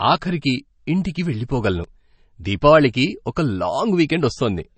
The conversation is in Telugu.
ఆఖరికి ఇంటికి వెళ్ళిపోగలను.దీపావళికి ఒక లాంగ్ వీకెండ్ వస్తోంది.